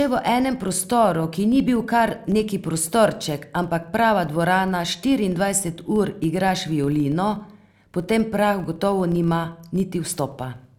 v enem prostoru, ki ni bil kar neki prostorček, ampak prava dvorana, štiriindvajset ur igraš violino, potem prah gotovo nima niti vstopa.